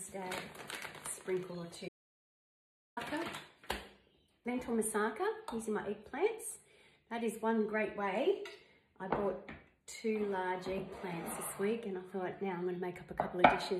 just add a sprinkle or two. moussaka, lentil moussaka using my eggplants. That is one great way I bought two large eggplants this week and I thought now I'm going to make up a couple of dishes